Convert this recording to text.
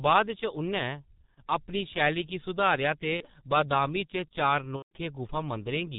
बाद इच उʼनैं अपनी शैली गी सुआरेआ ते बादामि च चार नोखे गुफा मंदिरें